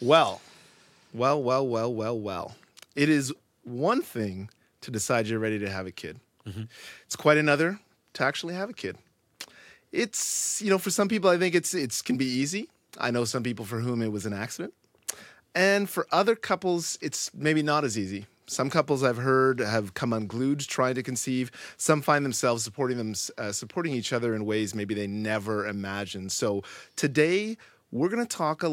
Well, well, well, well, well, well. It is one thing to decide you're ready to have a kid. Mm-hmm. It's quite another to actually have a kid. It's you know for some people I think it's it can be easy. I know some people for whom it was an accident. And for other couples it's maybe not as easy. Some couples I've heard have come unglued trying to conceive. Some find themselves supporting them uh, supporting each other in ways maybe they never imagined. So today we're going to talk a